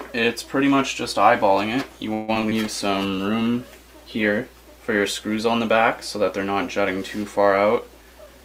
it's pretty much just eyeballing it. You to leave some room here for your screws on the back so that they're not jutting too far out